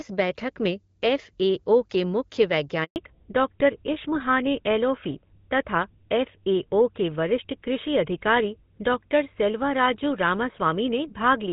बैठक में F A O के मुख्य वैज्ञानिक डॉक्टर इश्महाने एलौफ़ी तथा एफ़ ए ओ के वरिष्ठ कृषि अधिकारी डॉक्टर सेलवाराजू रामास्वामी ने भाग